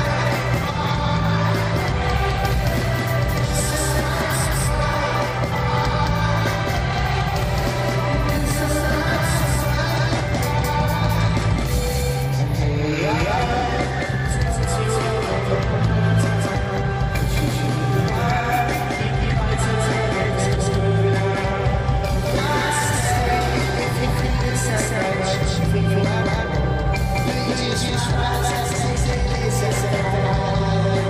everything you ever want No, you just write about sex and kill yourself And I hardly ever